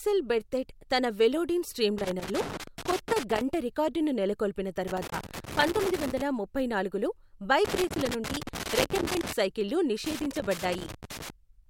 Berthet తన Velodyne స్ట్రీమ్లైనర్లో, కొత్త గంట రికార్డును నెలకొల్పిన తర్వాత పంతొమ్మిది వందల ముప్పై నాలుగులో బైక్ రేసుల నుండి రెకంబెంట్ సైకిళ్లు నిషేధించబడ్డాయి.